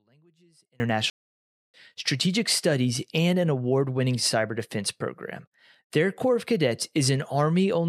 languages, international strategic studies, and an award winning cyber defense program. Their Corps of Cadets is an Army only